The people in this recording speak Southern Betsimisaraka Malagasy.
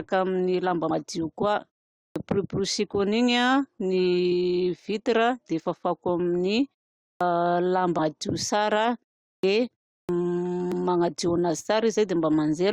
amin'ny lamba madio koa dia amporiporisihako an'igny ny vitre dia fafako amin'ny lamba madio tsara dia manadio anazy tsara zay dia mba manjelatra